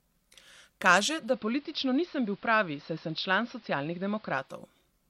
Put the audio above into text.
Kaže, da politično nisem bil pravi, saj sem član Socialnih demokratov.